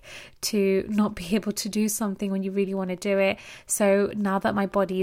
to not be able to do something when you really want to do it. So now that my body